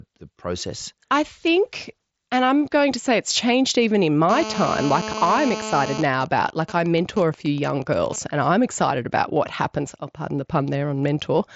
the process? I think, and I'm going to say it's changed even in my time. Like I'm excited now about, like I mentor a few young girls and I'm excited about what happens. I'll oh, pardon the pun there on mentor.